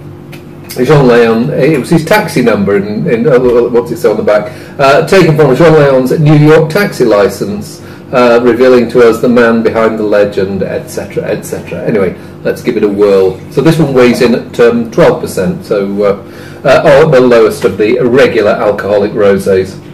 Jean Leon, it was his taxi number, and uh, what's it say on the back? Uh, taken from Jean Leon's New York taxi licence uh, revealing to us the man behind the legend, etc., etc. Anyway, let's give it a whirl. So this one weighs in at 12%, um, so uh, uh, the lowest of the regular alcoholic rosés.